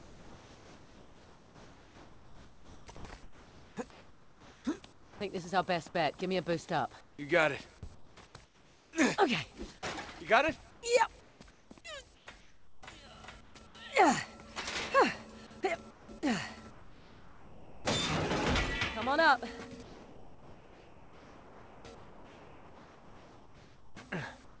I think this is our best bet. Give me a boost up. You got it. Okay. You got it? Yep. Come on up.